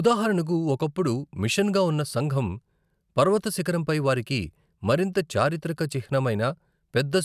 ఉదాహరణకు ఒకప్పుడు మిషన్గా ఉన్న సంఘం, పర్వత శిఖరంపై వారికి మరింత చారిత్రక చిహ్నమైన పెద్ద